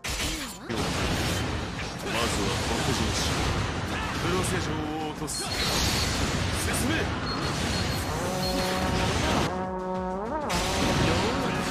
プロセ城を落とす進めよ